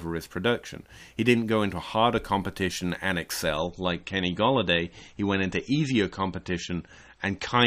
over his production. He didn't go into harder competition and excel like Kenny Golladay. He went into easier competition and kind